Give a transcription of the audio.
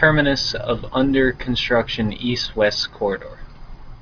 terminus of the under-construction East West Corridor.